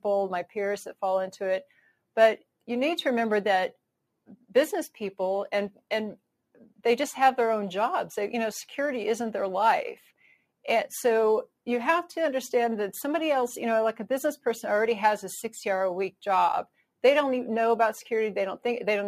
people, my peers that fall into it. But you need to remember that business people and, and they just have their own jobs. They, you know, security isn't their life. And so you have to understand that somebody else, you know, like a business person already has a 60-hour-a-week job. They don't even know about security. They don't think they don't